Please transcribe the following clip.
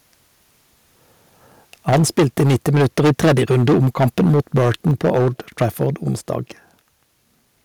Han spilte 90 minutter i 3. runde-omkampen mot Burton på Old Trafford onsdag.